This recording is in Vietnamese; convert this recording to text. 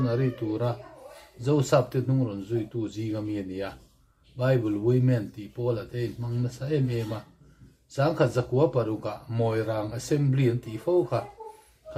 missionary tura zo sap te nungron zui tu ji ga mi e ni ya Bible women ti pol a te mang na sa em em a sang kha zakwa paruka moirang assembly an ti fo kha